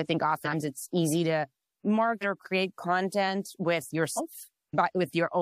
I think oftentimes it's easy to market or create content with yourself, but with your